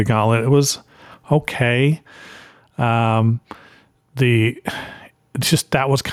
Gauntlet. It was okay. Um, the just that was